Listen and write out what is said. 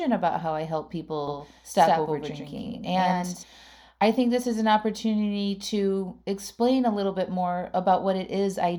about how I help people stop over drinking. And I think this is an opportunity to explain a little bit more about what it is I